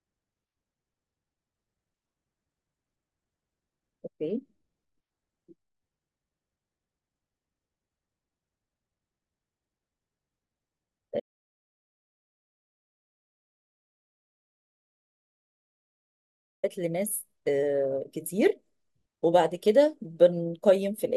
اوكي لناس آه، كتير وبعد كده بنقيم في